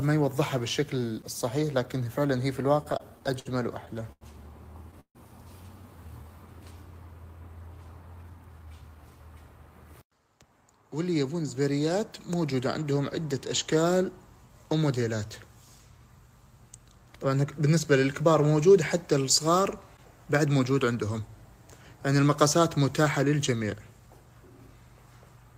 ما يوضحها بالشكل الصحيح لكن فعلا هي في الواقع اجمل واحلى واللي يبون زبريات موجودة عندهم عدة أشكال وموديلات طبعا بالنسبة للكبار موجود حتى الصغار بعد موجود عندهم أن المقاسات متاحة للجميع